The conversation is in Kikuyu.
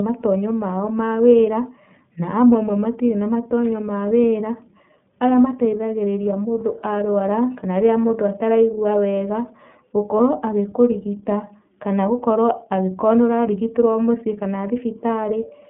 matonyo mao ma wĩra nao amwe matirĩ na matonyo ma wĩra. Arĩa mateithagĩrĩria mũndũ arwara kana rĩrĩa mũndũ ataraigua wega, gũkorwo agĩkũrigita kana gũkorwo agĩkorwo nĩ ũrarigitĩrwo mũciĩ kana thibitarĩ.